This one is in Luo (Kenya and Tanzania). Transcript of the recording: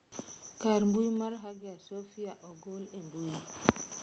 Kar mbui mar Hagia Sophia ogol e mbui.